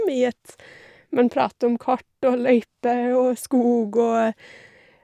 om i at man prater om kart og løyper og skog og